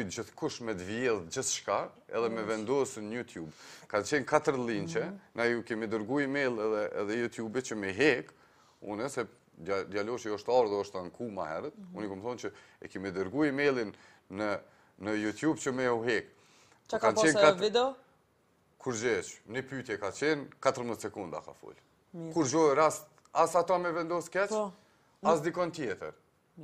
gjithë kush me të vjellë gjithë shka edhe me vendosë në YouTube. Ka të qenë katër linqe, mhm. na ju kemi dërgu e-mail edhe YouTube-e që me hekë, une se djallosh i është ardhë dhe është anku ma herët, mhm. unë i kom thonë që e kemi dërgu e-mailin në YouTube që me ju hekë. Që ka posë e video? Kur gjeqë, një pytje ka qenë, 14 sekunda ka full. Kur gjojë rast, as ato me vendosë keqë, po. as dikon tjetër